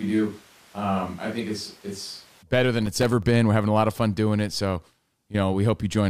do. Um, I think it's it's better than it's ever been. We're having a lot of fun doing it. So, you know, we hope you join